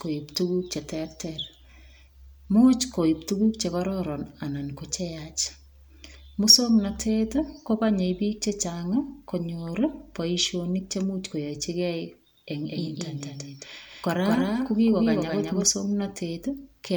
koip tukuk cheterter muuch koip tukuk chekororon anan ko cheyach muswong'natet kokonyei biik chechang' konyor boishonik chemuch koyoichigei eng' internet kora kokikokany akot muswong'natet